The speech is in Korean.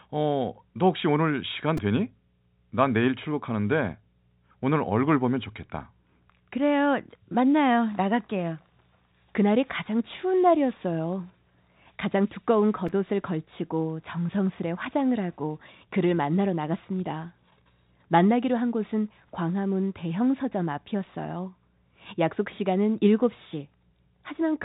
어, 너 혹시 오늘 시간 되니? 난 내일 출국하는데 오늘 얼굴 보면 좋겠다. 그래요. 만나요. 나갈게요. 그날이 가장 추운 날이었어요. 가장 두꺼운 겉옷을 걸치고 정성스레 화장을 하고 그를 만나러 나갔습니다. 만나기로 한 곳은 광화문 대형 서점 앞이었어요. 약속 시간은 7시. 하지만